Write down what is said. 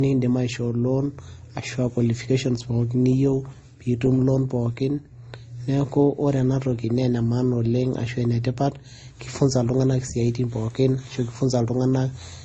nikidim aishoo loan ashu aa qualifications pookin niyieu, pee itum loan pookin, neeku ore ena toki naa ene maana oleng ashu ene tipat.ki funza iltunganak isiatin pookinashu kifunza iltunganak